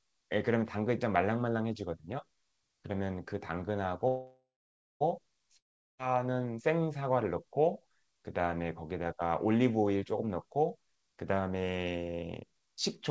예, 그러면 당근이 좀 말랑말랑해지거든요. 그러면 그 당근하고 사과는 생 사과를 넣고 그다음에 거기다가 올리브 오일 조금 넣고 그다음에 식초,